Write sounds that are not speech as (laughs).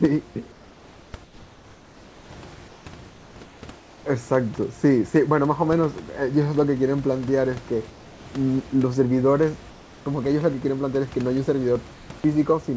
(laughs) Exacto, sí, sí, bueno, más o menos eh, ellos lo que quieren plantear es que mm, los servidores, como que ellos lo que quieren plantear es que no hay un servidor físico, sino